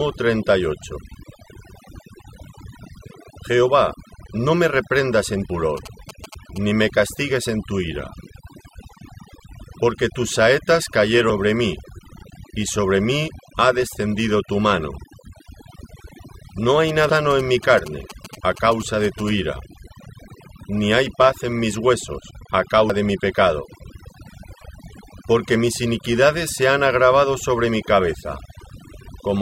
38 Jehová, no me reprendas en tu furor, ni me castigues en tu ira, porque tus saetas cayeron sobre mí, y sobre mí ha descendido tu mano. No hay nada sano en mi carne, a causa de tu ira, ni hay paz en mis huesos, a causa de mi pecado porque mis iniquidades se han agravado sobre mi cabeza, como